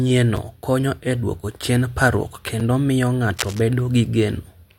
manyienno konyo e dwoko chien parruok kendo miyo ng'ato bedo gi geno.